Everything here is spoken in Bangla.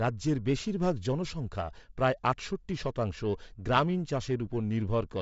রাজ্যের বেশিরভাগ জনসংখ্যা, প্রায় আটষট্টি শতাংশ, গ্রামীণ চাষের উপর নির্ভর